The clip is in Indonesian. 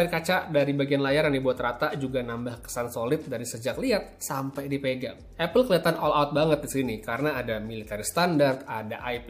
kaca dari bagian layar yang dibuat rata juga nambah kesan solid dari sejak lihat sampai dipegang. Apple kelihatan all out banget di sini karena ada military standard, ada IP